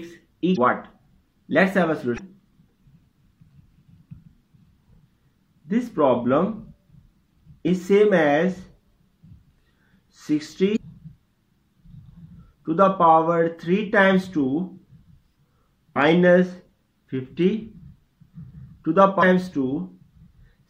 what? Let's have a solution. This problem is same as 60 to the power 3 times 2 minus 50 to the times 2